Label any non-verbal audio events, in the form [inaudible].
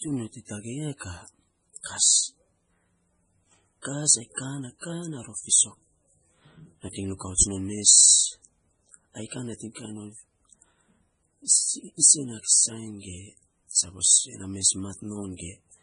tsun nyo te tagei ya [hesitation] kas, ka na ka na rof fiisok nating rukaut [hesitation] isen na sain ge sapos isen na mes mat non ge